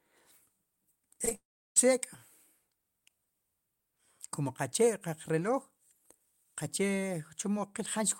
ek' tzeek' komo qache qek reloj kache chemo qil jan